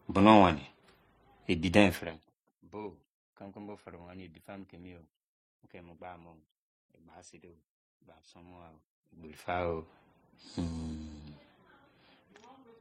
bo no weni ebi dein firi bo kimi-kimi bo firi weni ebi faa mo ki emi yo mo ki emo gba mo e gba sin doo eba a sunmogha o pele de egberi fao! Yiin!!,